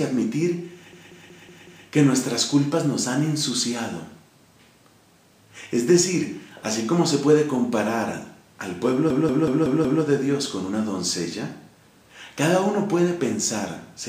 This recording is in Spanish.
admitir que nuestras culpas nos han ensuciado. Es decir, así como se puede comparar al pueblo de Dios con una doncella, cada uno puede pensar, sea